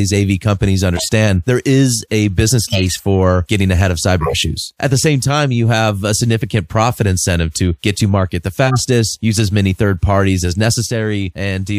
these AV companies understand there is a business case for getting ahead of cyber issues. At the same time, you have a significant profit incentive to get to market the fastest, use as many third parties as necessary, and deal